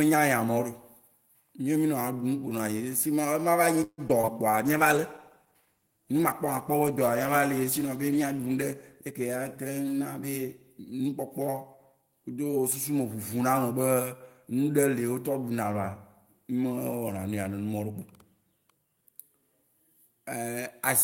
nya nya mawó oo. Míawo mí ŋɔ eɖum kpo nɔna yim yee. Sinon ema ava nyi dɔ kpoa mía ava le. Enu makpɔ makpɔ be dɔa, mía ava lii ye. Sinon be mía ɖu nuɖe eke ye ateŋu na be nukpɔkpɔ kudo susu me ʋuʋu na ame be nuɖe li wó trɔ ɖu na loa, mí me wɔna nuya ne numawó ɖe kpeo azĩ,